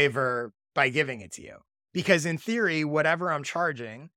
favor by giving it to you. Because in theory, whatever I'm charging,